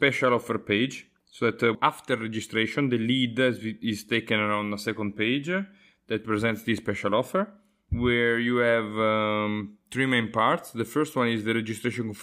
special offer page. So that uh, after registration, the lead is taken on a second page that presents this special offer where you have um, three main parts. The first one is the registration